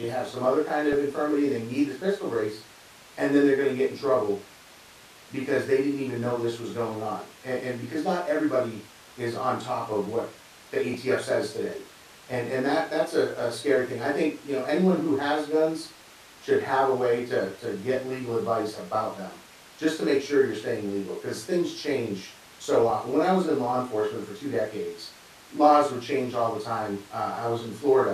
have some other kind of infirmity and they need this pistol brace, and then they're going to get in trouble because they didn't even know this was going on. And, and, because not everybody is on top of what the ATF says today. And and that that's a, a, scary thing. I think you know anyone who has guns should have a way to to get legal advice about them just to make sure you're staying legal because things change so often when i was in law enforcement for two decades laws would change all the time uh, i was in florida